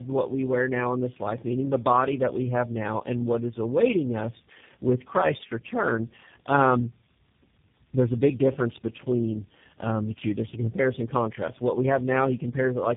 what we wear now in this life, meaning the body that we have now, and what is awaiting us with Christ's return. Um, there's a big difference between um, the two. There's a comparison contrast. What we have now, he compares it like